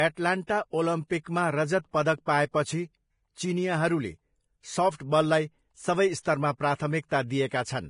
Atlanta ओलम्पिकमा रजत पदक पाएपछि चिनियाँहरूले सफ्टबललाई सबै स्तरमा प्राथमिकता दिएका छन्।